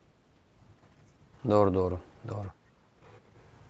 Doğru doğru. Doğru.